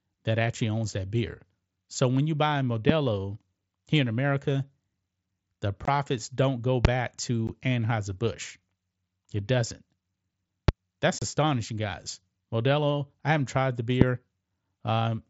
that actually owns that beer. So when you buy Modelo here in America, the profits don't go back to Anheuser-Busch. It doesn't. That's astonishing, guys. Modelo, I haven't tried the beer. Um,